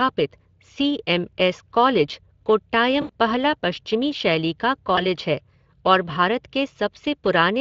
स्थापित C M S college, Kottayam पहला पश्चिमी शैली का कॉलेज है और भारत के सबसे पुराने